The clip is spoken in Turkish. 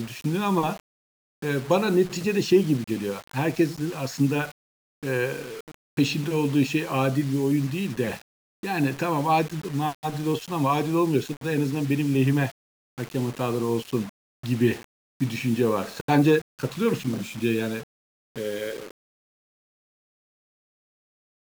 düşünülüyor ama e, bana neticede şey gibi geliyor. Herkesin aslında e, peşinde olduğu şey adil bir oyun değil de yani tamam adil, adil olsun ama adil olmuyorsa da en azından benim lehime hakem hataları olsun gibi bir düşünce var. Sence katılıyor musun bu düşünceye? Yani e,